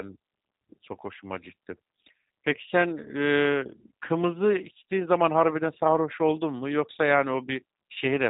çok hoşuma gitti. Peki sen e, kımızı içtiğin zaman harbiden sarhoş oldun mu? Yoksa yani o bir şehir